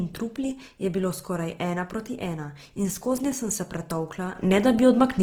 in trupli je bilo skoraj ena proti ena in skoznje sem se pretolkla, ne da bi odmaknila